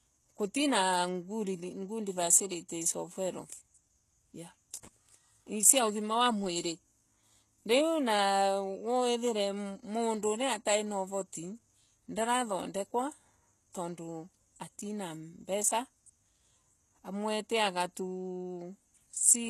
gutina good facilities of health facilities sia ugima wa mwili riu na withire mundu uria utaravota ndara thondekwa niundu atina mbesa, amwe ti agatu si